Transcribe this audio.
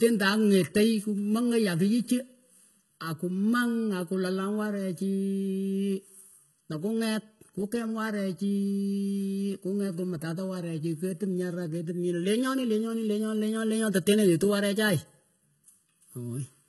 kumutatah werechi ketim nyarah ketim nyinah lenyonih lenyonih lenyonih lenyonih lenyonih lenyonih tetenah wetuh wahrechayh oowey